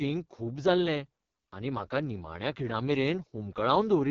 booking खूब जाल्लें आनी म्हाका निमाण्या खिणामेरेन हुमकळावन